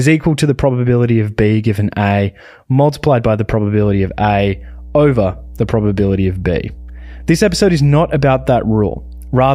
equal to the probability of B given A multiplied by the probability of A over the probability of B. This episode is not about that rule. Rather,